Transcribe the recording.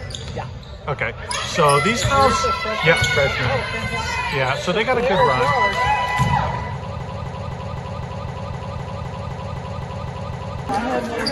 Yeah. Okay. So these girls, yeah, freshman. Oh, yeah, so they got a good run.